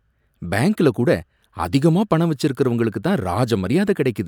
பேங்க்ல கூட அதிகமா பணம் வச்சுருக்கறவங்களுக்கு தான் ராஜ மரியாதை கிடைக்குது.